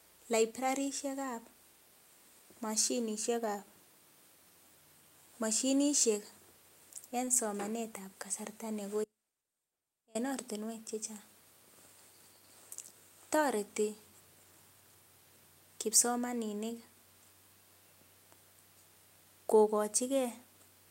librarishekab mashinishekab ,mashinishek eng somanetab kasarta negoi, en ortinwek chechang toreti kipsomaninik kokochike